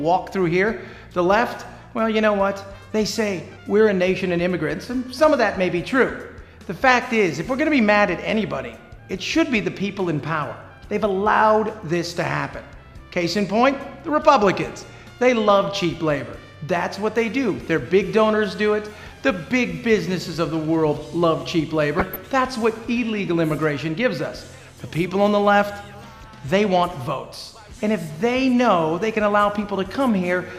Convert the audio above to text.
walk through here. The left, well, you know what? They say we're a nation of immigrants, and some of that may be true. The fact is, if we're going to be mad at anybody, it should be the people in power. They've allowed this to happen. Case in point, the Republicans. They love cheap labor. That's what they do. Their big donors do it. The big businesses of the world love cheap labor. That's what illegal immigration gives us. The people on the left, they want votes. And if they know they can allow people to come here,